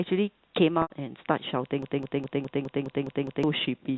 actually came out and start shouting so sheepish